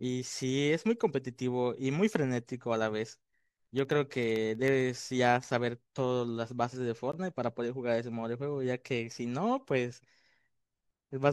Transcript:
Y sí, es muy competitivo y muy frenético a la vez. Yo creo que debes ya saber todas las bases de Fortnite para poder jugar ese modo de juego, ya que si no, pues vas